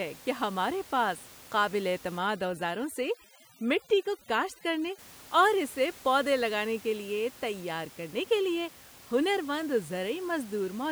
ہے کہ ہمارے پاس قابل اعتماد اوزاروں سے مٹی کو کاشت کرنے اور اسے پودے لگانے کے لیے تیار کرنے کے لیے ہنر مند زرعی مزدور